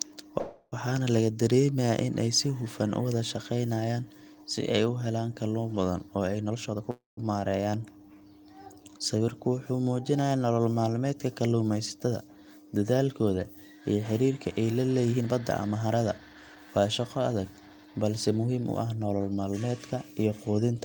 waxaana laga dareemayaa in ay si hufan u wada shaqaynayaan si ay u helaan kalluun badan oo ay noloshooda ku maareeyaan. Sawirku wuxuu muujinayaa nolol maalmeedka kalluumaysatada, dadaalkooda iyo xiriirka ay la leeyihiin badda ama harada. Waa shaqo adag, balse muhiim u ah nolol maalmeedka iyo quudinta